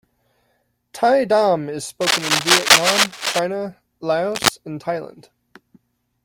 Tai Dam is spoken in Vietnam, China, Laos, and Thailand.